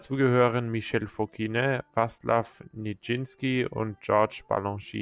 Dazu gehören Michel Fokine, Vaslav Nijinsky und George Balanchine.